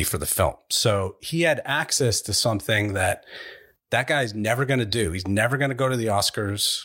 for the film. So he had access to something that that guy's never going to do. He's never going to go to the Oscars.